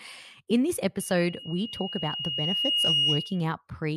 In this episode, we talk about the benefits of working out pre